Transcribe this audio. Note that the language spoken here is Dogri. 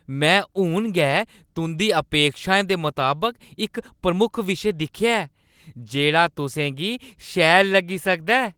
में हून गै तुंʼदी अपेक्षाएं दे मताबक इक प्रमुख विशे दिक्खेआ ऐ जेह्ड़ा तुसेंगी शैल लग्गी सकदा ऐ।